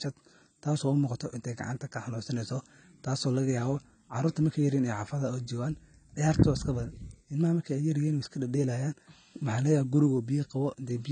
taso u muqata intay gacanta ka xanunsaneyso , taso lagayabo carurta markay yaryihin oo xafadaha ay jogan ciyartoda iska badan, ilmaha markay yaryihin iska dadelayan waxa laga yabaa guriga oo biya qabo intay